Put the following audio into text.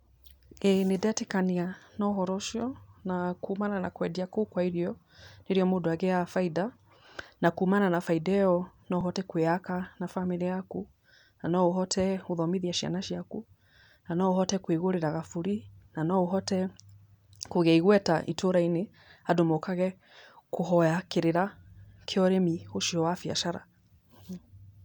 Ĩĩ nĩndetĩkania na ũhoro ũcio na kumana na kwendia kũo kwa irio nĩrĩo mũndũ agĩaga bainda. Na kumana na bainda ĩyo no ũhote kwĩyaka na bamĩrĩ yaku, na no ũhote gũthomithia ciana ciaku, na no ũhote kwĩgũrĩra gabũri, na noũhote kũgĩa igweta itũra-inĩ, andũ mokage kũhoya kĩrĩra kĩa ũrĩmi ũcio wa biacara.